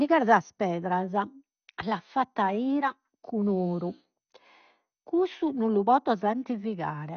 mandigare sas pedras, l'at fattu a ira. Cussu non lu poto santificare,